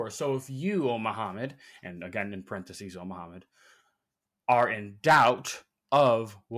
So if you, O Muhammad, and again in parentheses, O Muhammad, are in doubt of